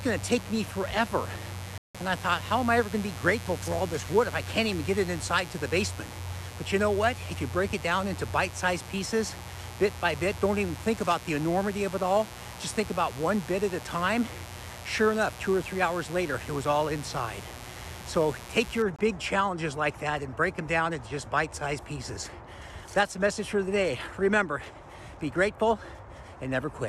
going to take me forever. And I thought, how am I ever going to be grateful for all this wood if I can't even get it inside to the basement? But you know what? If you break it down into bite sized pieces, bit by bit, don't even think about the enormity of it all. Just think about one bit at a time. Sure enough, two or three hours later, it was all inside. So take your big challenges like that and break them down into just bite sized pieces. That's the message for the day. Remember, be grateful, and never quit.